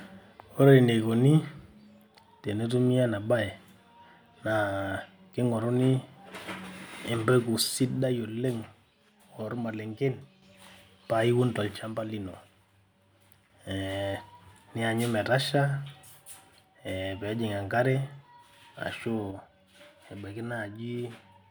Ore eneikoni tenetumi ena baye naa king'oruni empeku sidai oleng ormalengen paa iun tolchamba lino eh nianyu metasha eh peejing enkare ashu ebaiki naaji